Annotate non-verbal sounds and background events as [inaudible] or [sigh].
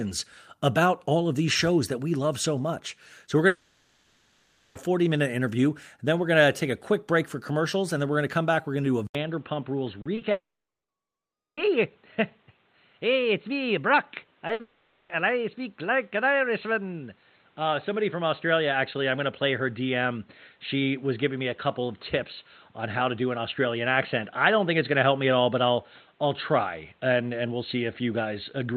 about all of these shows that we love so much. So we're going 40 minute interview. And then we're going to take a quick break for commercials. And then we're going to come back. We're going to do a Vanderpump Rules recap, Hey, [laughs] hey, it's me, Brock. I'm and I speak like an Irishman. Uh, somebody from Australia, actually, I'm going to play her DM. She was giving me a couple of tips on how to do an Australian accent. I don't think it's going to help me at all, but I'll I'll try and and we'll see if you guys agree